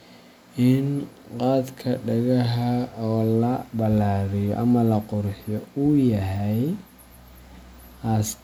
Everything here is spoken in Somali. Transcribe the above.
in gadhka dhagaha oo la ballaariyo ama la qurxiyo uu yahay